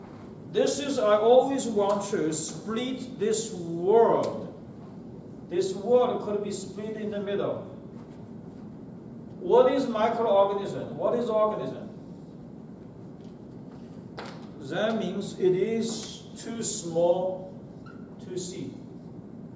This is, I always want to split this world. This world could be split in the middle. What is microorganism? What is organism? That means it is too small to see.